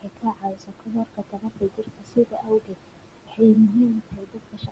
ay caawisaa korodhka tamarta jidhka, sidaas awgeed waxa ay muhiim u tahay dadka shaqo